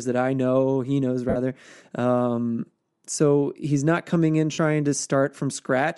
that I know, he knows rather." Um, so he's not coming in trying to start from scratch.